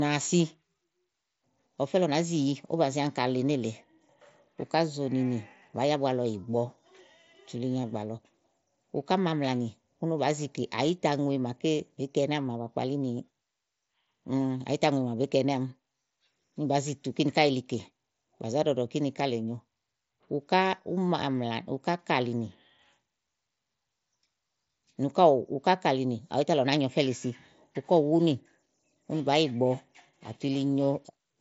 na wa si ɔfɛ lɔ nàá zi ówó bàá zi áŋká le nélèe ukáuzòònì bàá yi ábua lɔ yi gbɔ tu yili nyo àgbà lɔ ukàùmaamlà nì úni ówó bàá zi kè àyita ŋue màa bèé ke ɛnɛ́ àámi màa bàa kpalí ni àyi taŋue màa bèé ke ɛnɛ́ àámi. úni bàá zi tùu kíni ká yili kè bà záɖɔɖɔ̀ kíni ká lèe nyo uká úmaamlà, ukáúkàlì nì, ukàɔ̀wú, ukáúkàli nì àyita lɔ nàáa nyo ɔfɛ́ lèe si uká ɔ̀wúnì úni bàá yi gbɔ̀ɔ àti yili nyo